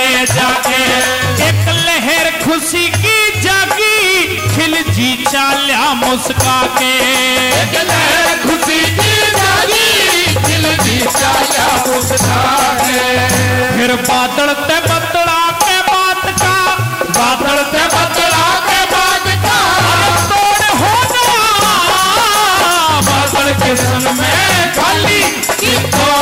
जाके एक लहर खुशी की जागी खिल जी चाल्या मुस्का के एक लहर खुशी की जागी खिल जी फिर बादल